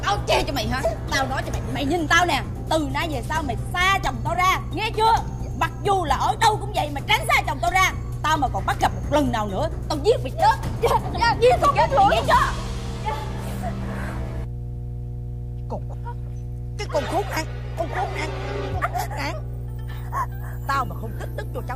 bao che cho mày hả tao nói cho mày mày nhìn tao nè từ nay về sau mày xa chồng tao ra nghe chưa mặc dù là ở đâu cũng vậy mà tránh xa chồng tao ra tao mà còn bắt gặp một lần nào nữa tao giết mày chết dạ, giết dạ, mày chết mày nghe chưa dạ. còn cái con khốn nạn con khốn nạn con khốn nạn tao mà không tích đức cho cháu